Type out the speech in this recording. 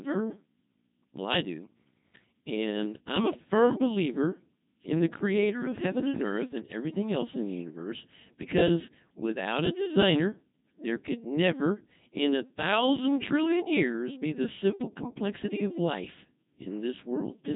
ever? Well, I do. And I'm a firm believer in the creator of heaven and earth and everything else in the universe, because without a designer, there could never, in a thousand trillion years, be the simple complexity of life in this world.